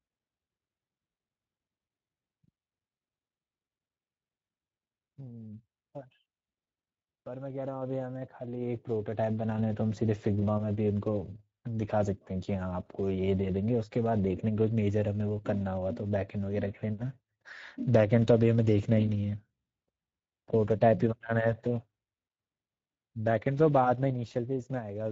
हम्म पर पर मैं कह रहा हूँ अभी हमें खाली एक प्रोटोटाइप बनाना है तो हम सीधे फिग्मा में भी उनको दिखा सकते हैं कि हाँ आपको ये दे देंगे उसके बाद देख लेंगे कुछ मेजर हमें वो करना हुआ तो बैकएंड वगैरह के लिए ना बैकएंड तो अभी हमें देखना ही नहीं है प्रोटोटाइप ही बनाना है तो बैकएंड तो बाद में इनिशियल फेज में आएगा